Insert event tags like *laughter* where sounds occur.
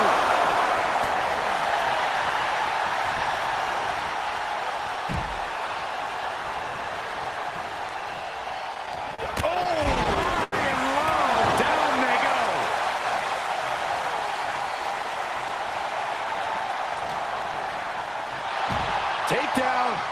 Takedown. *laughs*